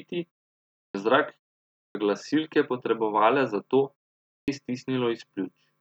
je zrak, ga glasilke potrebovale za to, iztisnilo iz pljuč.